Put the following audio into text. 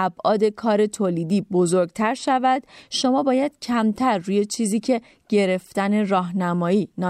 ابعاد کار تولیدی بزرگتر شود شما باید کمتر روی چیزی که گرفتن راهنمایی